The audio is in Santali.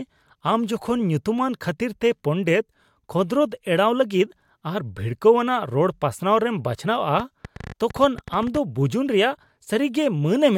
ᱟᱢ ᱡᱚᱠᱷᱚᱱ ᱧᱩᱛᱩᱢᱟᱱ ᱠᱷᱟᱹᱛᱤᱨᱛᱮ ᱯᱚᱸᱰᱮᱛ ᱠᱷᱚᱸᱫᱨᱚᱫ ᱮᱲᱟᱣ ᱞᱟᱹᱜᱤᱫ ᱟᱨ ᱵᱷᱤᱲᱠᱟᱹᱣᱟᱱᱟᱜ ᱨᱚᱲ ᱯᱟᱥᱱᱟᱣ ᱨᱮᱢ ᱵᱟᱪᱷᱟᱣᱼᱟ ᱛᱚᱠᱷᱚᱱ ᱟᱢ ᱫᱚ ᱵᱩᱡᱩᱱ ᱨᱮᱭᱟᱜ ᱥᱟᱹᱨᱤᱜᱮ ᱢᱟᱹᱱᱮᱢ